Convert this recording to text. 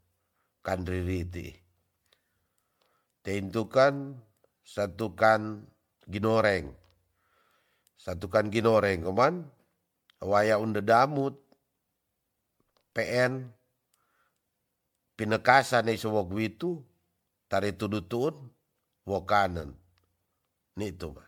kan ririti teintu kan satu kan ginoreng satu kan ginoreng koman waya un dedamut peen pinekasa nei suwo gwitu tare tudutuut wokanen nitu